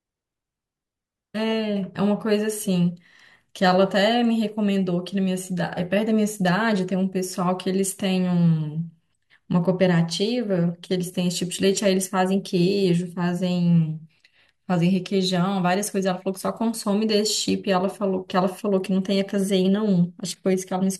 É, é uma coisa assim. Que ela até me recomendou que na minha cidade, perto da minha cidade, tem um pessoal que eles têm um. uma cooperativa que eles têm esse tipo de leite, aí eles fazem queijo, fazem, fazem requeijão, várias coisas. Ela falou que só consome desse tipo e ela falou que ela falou que não tem a caseína 1. Acho que foi isso que ela me